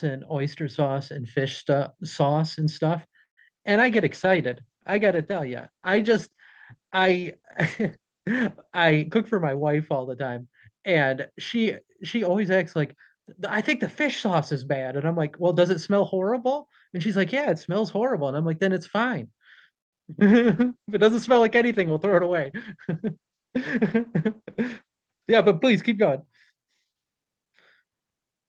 oyster sauce and fish stuff, sauce and stuff, and I get excited. I gotta tell you, I just I I cook for my wife all the time, and she she always acts like I think the fish sauce is bad, and I'm like, well, does it smell horrible? And she's like, yeah, it smells horrible, and I'm like, then it's fine. If it doesn't smell like anything, we'll throw it away. Yeah, but please keep going.